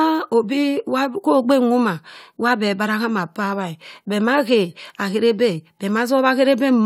wa obi wa khogbe nwoma, wabe ibara hamma pabha e. Beh mahe ahirebe e. Beh sobha ahiribeh